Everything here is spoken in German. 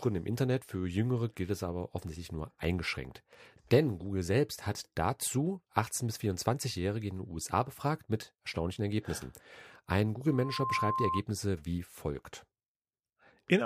im Internet, für Jüngere gilt es aber offensichtlich nur eingeschränkt. Denn Google selbst hat dazu 18- bis 24-Jährige in den USA befragt mit erstaunlichen Ergebnissen. Ein Google-Manager beschreibt die Ergebnisse wie folgt. In